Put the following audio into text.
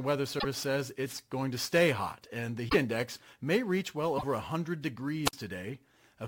Weather Service says it's going to stay hot, and the index may reach well over 100 degrees today. A